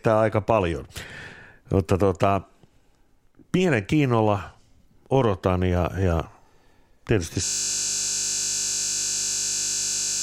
aika paljon. Mutta tota, kiinnolla odotan ja, ja tietysti